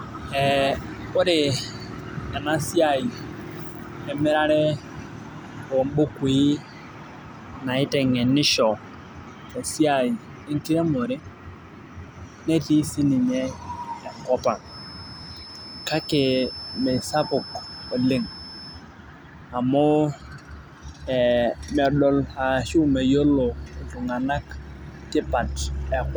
Ee ore enasiai emirare ombukui naitengenisho esiai enkiremore netii sininye enkop ang kake mesapuk oleng amu e medol ashu meyiolo ltunganak tipat